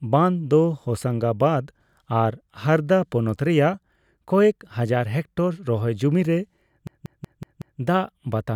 ᱵᱟᱸᱫ ᱫᱚ ᱦᱚᱥᱟᱝᱜᱟᱵᱟᱫ ᱟᱨ ᱦᱟᱨᱫᱟ ᱯᱚᱱᱚᱛ ᱨᱮᱭᱟᱜ ᱠᱚᱭᱮᱠ ᱦᱟᱡᱟᱨ ᱦᱮᱠᱴᱚᱨ ᱨᱚᱦᱚᱭ ᱡᱚᱢᱤ ᱨᱮ ᱫᱟᱜ